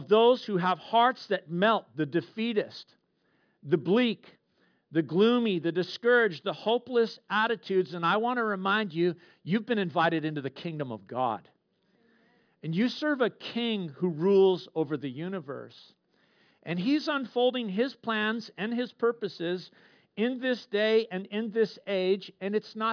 those who have hearts that melt, the defeatist, the bleak, the gloomy, the discouraged, the hopeless attitudes. And I want to remind you, you've been invited into the kingdom of God. And you serve a king who rules over the universe. And he's unfolding his plans and his purposes in this day and in this age. And it's not